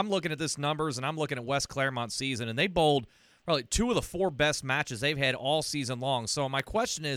looking at this numbers and I'm looking at West Clermont's season, and they bowled probably two of the four best matches they've had all season long. So my question is,